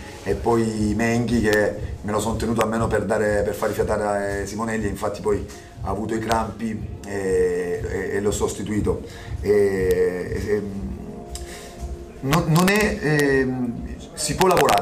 e poi Menghi che me lo sono tenuto almeno per, dare, per far rifiatare eh, Simonelli, infatti poi ha avuto i crampi e, e, e l'ho sostituito. E, non, non è, eh, si può lavorare